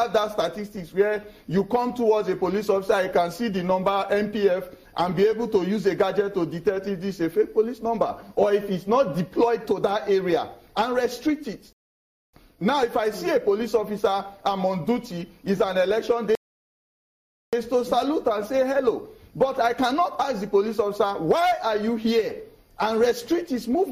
have that statistics where you come towards a police officer, you can see the number MPF, and be able to use a gadget to detect if this is a fake police number or if it's not deployed to that area and restrict it. Now, if I see a police officer, I'm on duty, it's an election day, so salute and say hello. But I cannot ask the police officer, why are you here? And restrict his